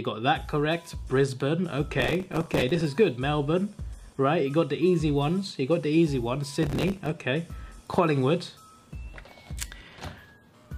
got that correct. Brisbane. Okay. Okay. This is good. Melbourne. Right. He got the easy ones. He got the easy ones. Sydney. Okay. Collingwood.